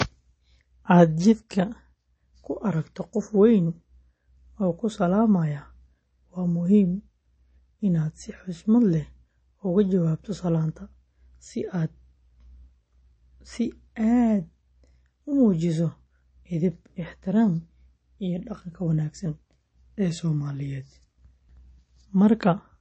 aad jidka ku aragto qof weyn oo ku salaamaya, waa muhiim inaad si xushmad leh uga jawaabto salaanta, si aad muujiso edeb, ixtiraam, iyo dhaqanka wanaagsan ee Soomaaliyeed. Marka